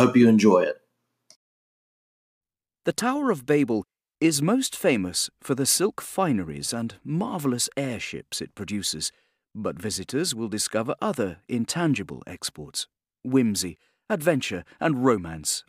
hope you enjoy it. The Tower of Babel is most famous for the silk fineries and marvellous airships it produces, but visitors will discover other intangible exports. Whimsy, adventure, and romance